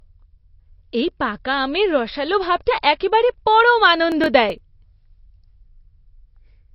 এই পাকা আমের রসালো ভাবটা একেবারে পরম আনন্দ দেয়।